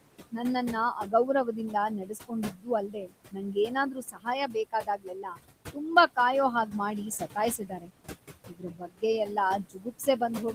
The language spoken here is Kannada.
ನನ್ನನ್ನ ಅಗೌರವದಿಂದ ನಡೆಸಿಕೊಂಡಿದ್ದೂ ಅಲ್ದೇ ನಂಗೇನಾದ್ರೂ ಸಹಾಯ ಬೇಕಾದಾಗ್ಲೆಲ್ಲಾ ತುಂಬಾ ಕಾಯೋ ಹಾಗ್‌ ಮಾಡಿ ಸತಾಯ್ಸಿದಾರೆ. ಇದ್ರ್‌ ಬಗ್ಗೆಯೆಲ್ಲ ಜುಗುಪ್ಸೆ ಬಂದ್ಹೋಗಿದೆ